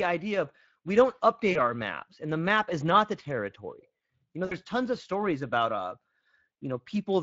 idea of we don't update our maps, and the map is not the territory. You know, there's tons of stories about, uh, you know, people